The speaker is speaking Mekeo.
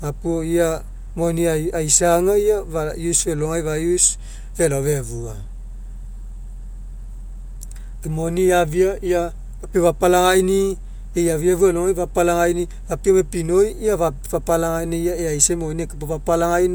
Gapuo ia moni ai aisa ia fa use felogai fa use felao fefua. Moni afia ia a ikipu fapalagaini'i e'i afiafu alogai fapalagaini'i papiau emai epinoi ia fapalagaina ia eaisai moni eka puo fapalagaina